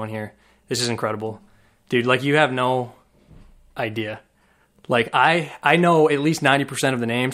here. This is incredible, dude. Like you have no idea. Like I I know at least ninety percent of the names